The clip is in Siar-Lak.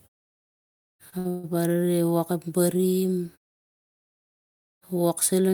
ap a rere wok ep barim. wok sai lon